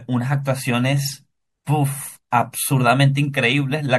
unas actuaciones, puff, absurdamente increíbles. La